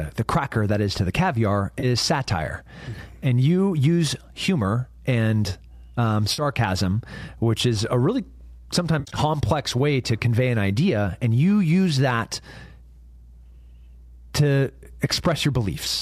the cracker that is to the caviar, is satire. And you use humor and um, sarcasm, which is a really sometimes complex way to convey an idea. And you use that to express your beliefs.